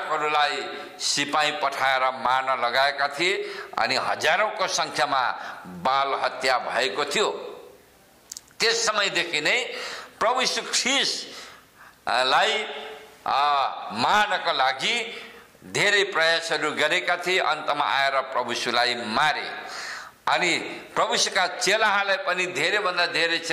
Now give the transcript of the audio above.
बालकहरूलाई सिपाही पठाएर मार्न लगाएका थिए अनि हजारौँको सङ्ख्यामा बाल हत्या भएको थियो त्यस समयदेखि नै प्रभु ख्रिसलाई मार्नको लागि धेरै प्रयासहरू गरेका थिए अन्तमा आएर प्रभुसुलाई मारे अनि प्रभुषका चेलाहरूलाई पनि धेरैभन्दा धेरै